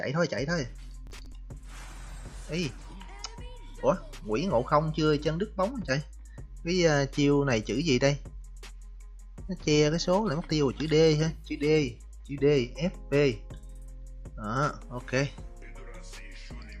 chạy thôi chạy thôi ý ủa quỷ ngộ không chưa chân đứt bóng trời cái uh, chiêu này chữ gì đây nó che cái số lại mất tiêu chữ D ha chữ D chữ D FP đó ok